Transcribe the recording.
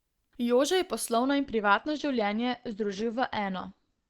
Jože je poslovno in privatno življenje združil v eno.